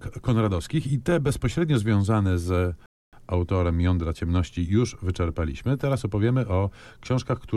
konradowskich i te bezpośrednio związane z autorem Jądra Ciemności już wyczerpaliśmy. Teraz opowiemy o książkach, które